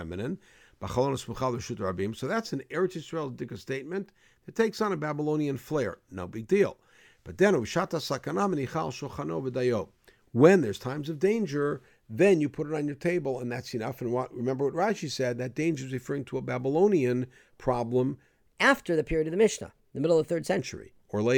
feminine b'chalonas muchal rabim. So that's an Eretz Yisrael Dika statement it takes on a Babylonian flair, no big deal. But then, when there's times of danger, then you put it on your table, and that's enough. And what, remember what Rashi said that danger is referring to a Babylonian problem after the period of the Mishnah, the middle of the third century or later.